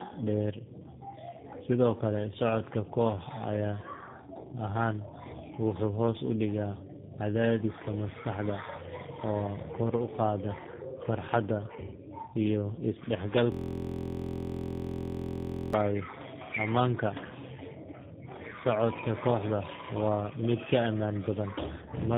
dheer. Sidoo kale, socodka koox ahaan wuxuu hoos u dhigaa cadaadiska maskaxda oo kor u qaada farxadda iyo isdhexgalka hadlayo ammaanka, socodka kooxdu waa mid ka ammaan badan